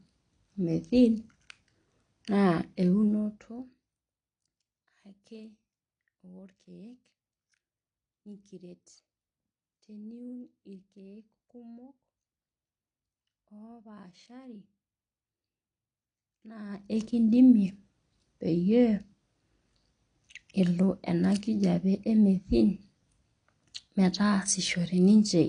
methene, naa eunoto ake orkeek likiret. Teniun irkeek kumok opaashari, naa ekidimie peyie, elo ena kijape e methene metaasishore ninche